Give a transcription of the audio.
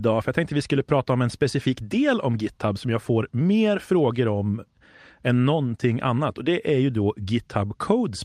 idag för jag tänkte vi skulle prata om en specifik del om GitHub som jag får mer frågor om än någonting annat. Och det är ju då GitHub Code